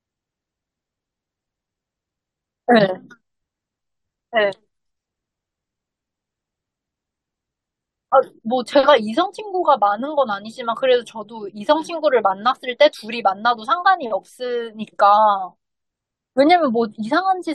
네, 네. 아, 뭐, 제가 이성 친구가 많은 건 아니지만, 그래도 저도 이성 친구를 만났을 때 둘이 만나도 상관이 없으니까. 왜냐면 뭐, 이상한